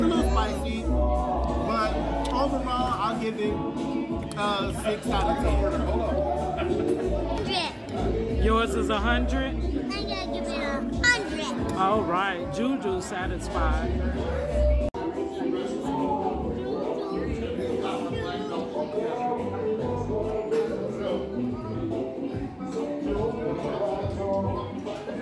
little spicy, but overall, I'll give it a uh, 6 out of 10. Yours is a 100? All right, Juju satisfied.